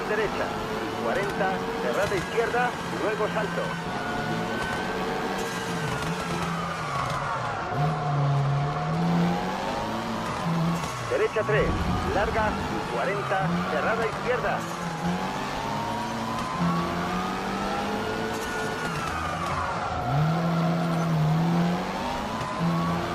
derecha, 40, cerrada izquierda, luego salto. Derecha 3, larga, 40, cerrada izquierda.